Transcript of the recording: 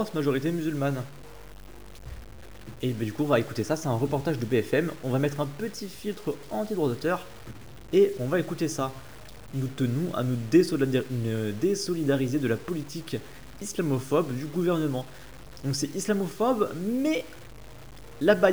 majorité musulmane. Et ben, du coup, on va écouter ça, c'est un reportage de BFM, on va mettre un petit filtre anti-droit d'auteur, et on va écouter ça. Nous tenons à nous désolidariser de la politique islamophobe du gouvernement. Donc c'est islamophobe, mais la baya